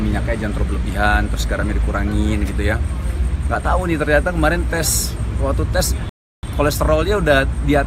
minyaknya jangan terlalu berlebihan terus garamnya dikurangin gitu ya nggak tahu nih ternyata kemarin tes waktu tes kolesterolnya udah di